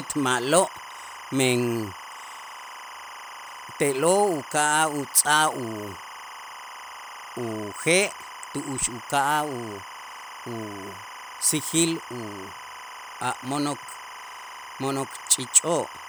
jetma'lo' men te'lo' uka'aj utz'aj u- uje' tu'ux uka'aj u- usijil u a' mo'nok, mo'nok ch'iich'oo',